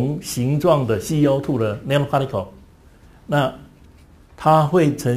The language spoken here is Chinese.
形状的 c o 2的 nanoparticle，那它会呈